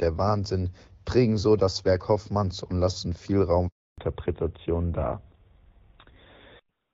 der Wahnsinn prägen so das Werk Hoffmanns und lassen viel Raum Interpretation dar.